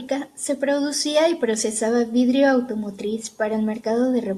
fábrica se producía y procesaba vidrio automotriz para el mercado de